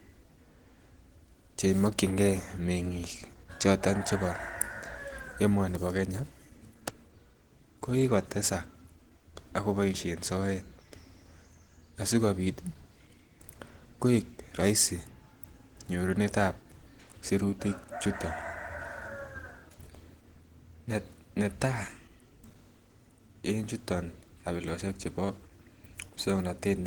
chemokyingee meng'ik choton chebo emoni bo Kenya ko kikotesak ak koboisien soet asikobit koik roisi nyorunet ab sirutik chuton netaa en chuton kabilosiek chubo muswongnotet